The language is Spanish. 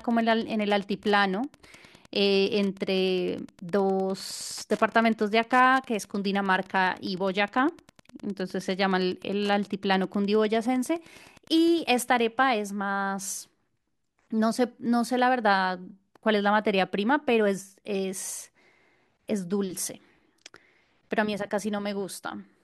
como en la- en el altiplano. eh, entre dos departamentos de acá, que es Cundinamarca y Boyacá. Entonces se llama el, el altiplano cundiboyacense. Y esta arepa es más, no sé, no sé la verdad cuál es la materia prima, pero es, es, es dulce. Pero a mí esa casi no me gusta.